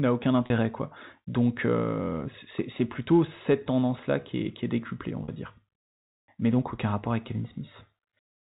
n'a aucun intérêt, quoi. Donc c'est plutôt cette tendance-là qui qui est décuplée, on va dire. Mais donc aucun rapport avec Kevin Smith.